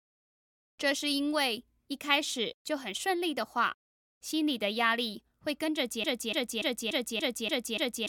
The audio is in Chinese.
这是因为一开始就很顺利的话，心里的压力会跟着减划